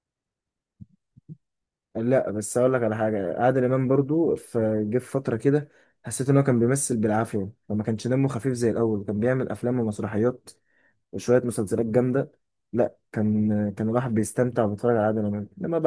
لا بس اقول لك على حاجه عادل امام برضو في جه في فتره كده حسيت ان هو كان بيمثل بالعافيه وما كانش دمه خفيف زي الاول كان بيعمل افلام ومسرحيات وشويه مسلسلات جامده لا كان كان الواحد بيستمتع وبيتفرج على عادل امام انما